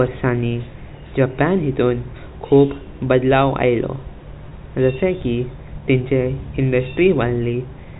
वर्षाणि जापान हितून खूब बदलाव आयलो, जशे की तींचे इंडस्ट्री वाडली